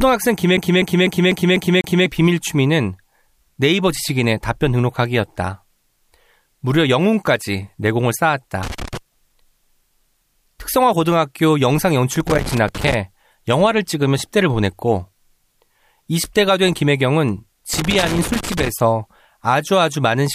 초등학생 김혜경의 비밀 추미는 네이버 지식인의 답변 등록하기였다. 무려 영웅까지 내공을 쌓았다. 특성화 고등학교 영상 연출과에 진학해 영화를 찍으며 10대를 보냈고 20대가 된 김혜경은 집이 아닌 술집에서 아주 아주 많은